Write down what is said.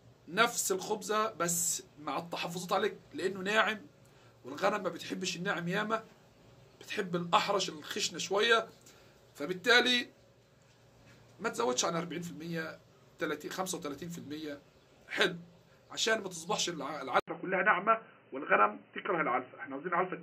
نفس الخبزه بس مع التحفظات عليك لانه ناعم والغنم ما بتحبش الناعم ياما بتحب الاحرش الخشنه شويه فبالتالي ما تزودش عن 40% 30 35% حلو عشان ما تصبحش العلفه كلها ناعمه والغنم تكره العلفه احنا عاوزين العلفه